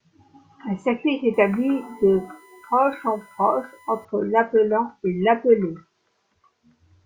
Un circuit s'établit de proche en proche entre l'appelant et l'appelé.